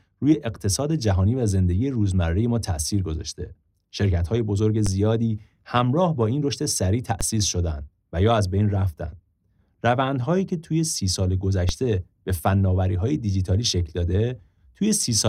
روی اقتصاد جهانی و زندگی روزمره ما تاثیر گذاشته. شرکت های بزرگ زیادی همراه با این رشد سریع تأسیس شدند و یا از بین رفتن. روندهایی که توی سی سال گذشته به فناوری های دیجیتالی شکل داده توی سی